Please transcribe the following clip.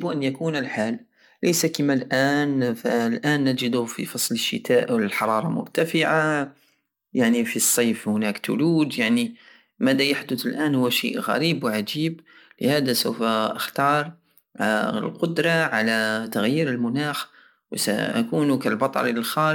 ان يكون الحال ليس كيما الان فالان نجد في فصل الشتاء الحرارة مرتفعة يعني في الصيف هناك الثلوج يعني مادا يحدث الان هو شيء غريب وعجيب لهادا سوف اختار القدرة على تغيير المناخ وسأكون كالبطل الخارق